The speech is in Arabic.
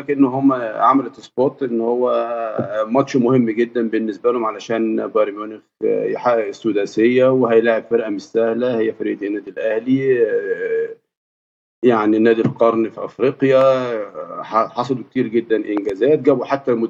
لك ان هم عملت سبوت ان هو ماتش مهم جدا بالنسبه لهم علشان بايرن ميونخ يحقق السداسيه وهيلاعب فرقه مش سهله هي فرقه النادي الاهلي يعني نادي القرن في افريقيا حصلوا كتير جدا انجازات جابوا حتى